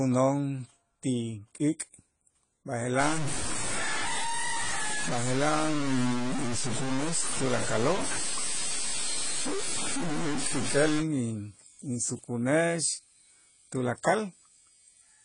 sukuno'on ti k'ik' b'aje'laj, b'aje'laj insukunex tulakaloo' u- uk'ik'el in- insukunex tulakal